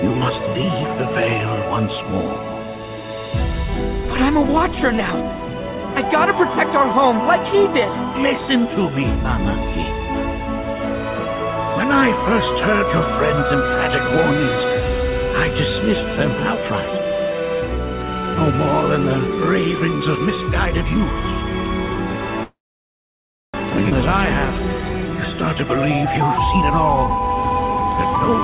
You must leave the Vale once more. But I'm a Watcher now. I gotta protect our home, like he did. Listen to me, Nanaki. When I first heard your friend's emphatic warnings, I dismissed them outright. No more than the ravings of misguided youths. When as I have, start to believe you've seen it all, that no